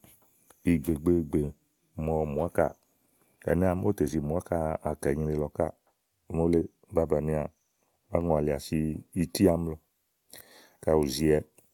ìgbè gbe ègbè màa ɔwɔ mù ákà ɛnɛ́ àámi ówo tè zi mù áka akà inyre lɔ káà mòole ba bànià aŋualià si ití áàmi lɔ ka ù ziwɛ